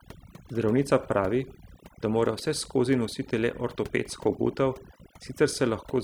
Zdravnica pravi, da mora vseskozi nositi le ortopedsko obutev, sicer se lahko